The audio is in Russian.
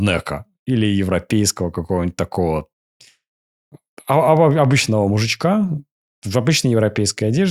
роднека или европейского какого-нибудь такого а, а обычного мужичка в обычной европейской